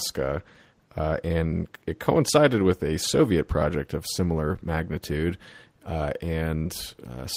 Alaska, uh, and it coincided with a Soviet project of similar magnitude uh, and uh,